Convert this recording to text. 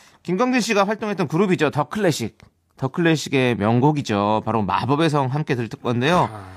김광진 씨가 활동했던 그룹이죠. 더 클래식. 더 클래식의 명곡이죠. 바로 마법의 성 함께 들을 건데요. 아.